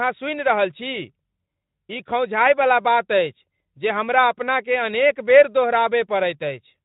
अहाँ सुनि रहल छी? ई खौंझावयवला बात अछि जे हमरा अपनाकेँ अनेक बेर दोहराबय पड़ैत अछि।